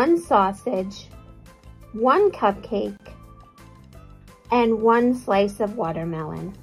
sausage, one cupcake, and one slice of watermelon.